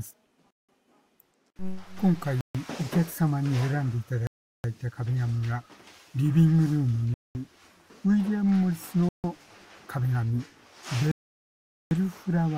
す。今回お客様に選んでいただいた壁紙はリビングルームにウィリアム・モリスの壁紙ベルフラワ